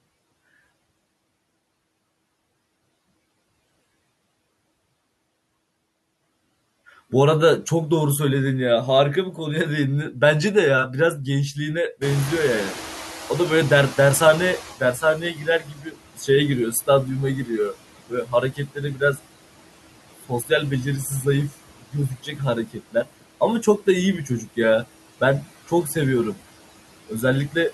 Bu arada çok doğru söyledin ya. Harika bir konuya değindin. Bence de ya biraz gençliğine benziyor yani. O da böyle der, dershane dershaneye girer gibi şeye giriyor, stadyuma giriyor. Böyle hareketleri biraz sosyal becerisi zayıf gözükecek hareketler. Ama çok da iyi bir çocuk ya. Ben çok seviyorum. Özellikle